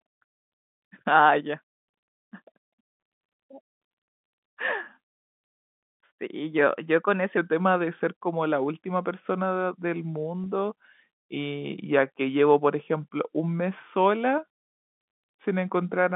ah, ya. Sí, yo, yo con ese tema de ser como la última persona de- del mundo y ya que llevo, por ejemplo, un mes sola sin encontrar